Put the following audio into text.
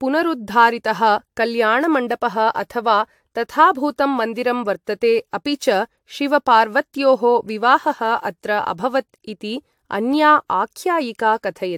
पुनरुद्धारितः कल्याणमण्डपः अथ वा तथाभूतं मन्दिरं वर्तते अपि च शिवपार्वत्योः विवाहः अत्र अभवत् इति अन्या आख्यायिका कथयति।